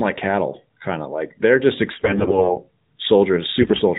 like cattle, kind of like they're just expendable soldiers, super soldiers